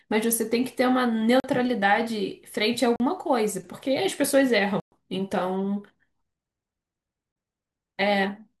mas você tem que ter uma neutralidade frente a alguma coisa, porque as pessoas erram. Então, é,